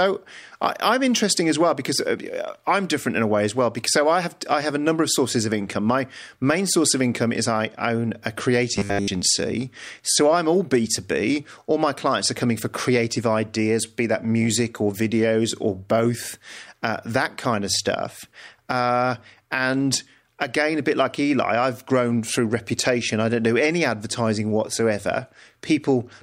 I, am interesting as well because uh, uh, I'm different in a way as well. Because so I have I have a number of sources of income. My main source of income is I own a creative agency, so I'm all B two B. All my clients are coming for creative ideas, be that music or videos or both, uh, that kind of stuff, uh, and again, a bit like Eli, I've grown through reputation. I don't do any advertising whatsoever. People,